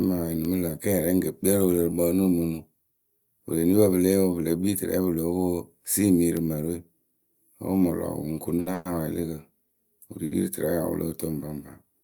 mɨ awɛ ŋnɨ mɨ lä kɛɛyǝ rɛ ŋ ke kpii ǝrɨ wɨlɨɨrɨkpǝ ǝ nɨ ŋ mɨ nuŋ. Oporenipǝ pɨ le yee wɨ pɨ le kpii tɨrɛ pɨ lóo pwo wɨ siimɨyǝ rɨ mǝrǝ we. Wɨ lɔ wɨ ŋ kuŋ nɨ awɛɛlɩ wɨ ri rɨ tɨrɛ wɨ ya wɨ lóo toŋ ŋpaŋpa.